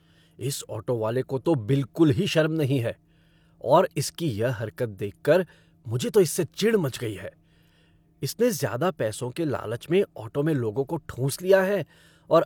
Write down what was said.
इस ऑटो वाले को तो बिलकुल ही शर्म नहीं है और इसकी यह हरकत देखकर मुझे तो इससे चिढ़ मच गई है, इसने ज़्यादा पैसों के लालच में ऑटो में लोगों को ठूंस लिया है और